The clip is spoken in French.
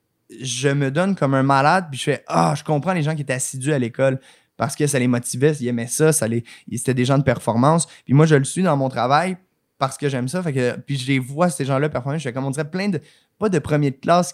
je me donne comme un malade, puis je fais Ah, je comprends les gens qui étaient assidus à l'école parce que ça les motivait, ils aimaient ça, ça les... c'était des gens de performance. Puis moi, je le suis dans mon travail parce que j'aime ça. Fait que, puis je les vois, ces gens-là, performer. Je fais comme on dirait plein de. Pas de premiers de classe